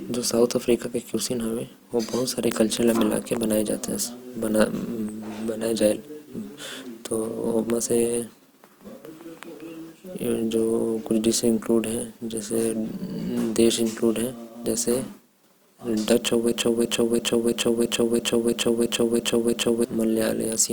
दक्षिण अफ्रीका के पाक शैली ह। बहुते सारा सभ्यता ल मिलाये के बनाल जाथे। डच फ्रेंच अउ मलेशिया से मिलल। जुलल ओमन के पाक शैली होथे। दक्षिण अफ्रीका के खाना के अगर बात